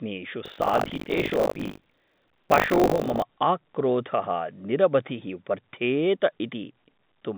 साधितेषु अपि पशोः मम आक्रोधः निरवधिः वर्धेत इति तु